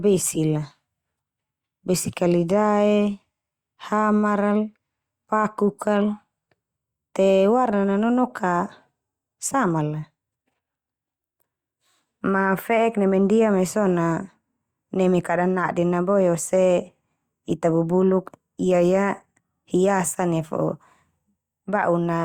besi la. Besi kali dae, hamar al, pakuk al, te warna na nonok ka sama la. Ma fe'ek neme ndia mai so na neme kada naden na boe o se ita bubuluk ia ia hiasan ia fo. Ba'un na